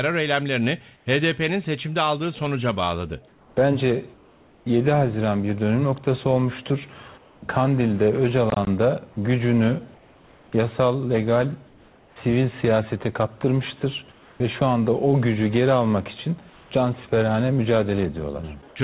terör eylemlerini HDP'nin seçimde aldığı sonuca bağladı. Bence 7 Haziran bir dönüm noktası olmuştur. Kandil'de, Öcalan'da gücünü yasal, legal, sivil siyasete kaptırmıştır ve şu anda o gücü geri almak için cansiperane mücadele ediyorlar.